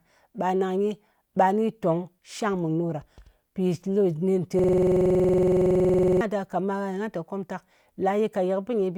ɓa nang nyi, ɓa ni tong shang mùn ɗo ɗa. mpì ye nɗin ter ma ɗa ka ma gha nyɨ ɓa lɨ te, komtak, la yɨ ka yɨ kɨ bɨ nyi, ɓe